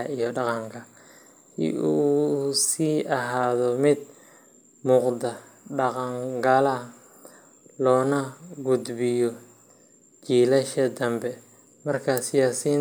iyo dhaqanka, si uu u sii ahaado mid muuqda, dhaqangala, loona gudbiyo jiilasha dambe. Marka siyaasiyiintu